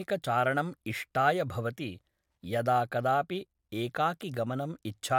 सामूहिकचारणम् इष्टाय भवति यदा कदापि एकाकिगमनम् इच्छामि